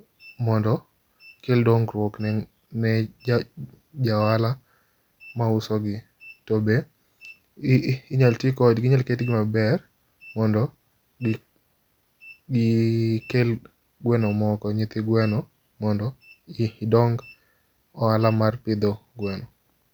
,mondo gikel dongruok ne ja ohala mauso gi tobe inyal tii kodgi, inyal ketgi maber mondo gikel gweno moko, nyithi gweno mondo gidong ohala mar pidho gweno